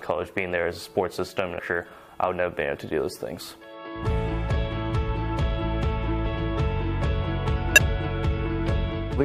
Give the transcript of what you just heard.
College being there as a support system and structure, I would never have been able to do those things.